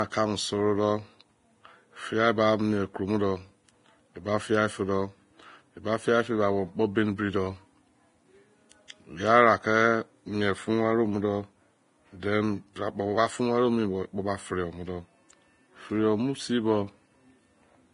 aka bo soro do fiai by mien koro mo do, ba fiai fe do owo kpo baini bri do iyara ke go ware fun mo do, fere mo sin bo